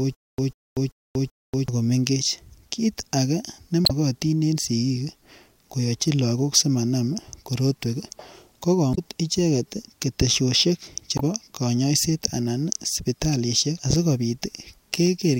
lagochu takomengech, kiit ake ne mokotin en sikik ii, koyachi lagok simanam korotwek ii, ko komut icheket ii ketesiosiek chebo kanyoisiet anan sipitalisiek asikobit keker